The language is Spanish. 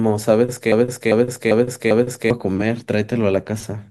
¿sabes qué? a comer, tráetelo a la casa.